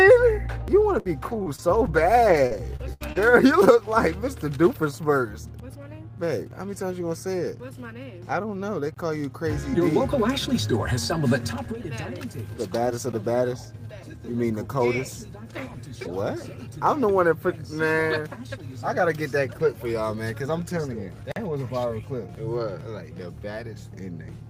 You want to be cool so bad. Girl, you look like Mr. Duper Babe, how many times you gonna say it? What's my name? I don't know. They call you Crazy Your D. local Ashley store has some of the top-rated dining tables. The baddest of the baddest? You mean the coldest? what? I'm the one that put, man. I gotta get that clip for y'all, man, because I'm telling you, that was a viral clip. It was. Like, the baddest in the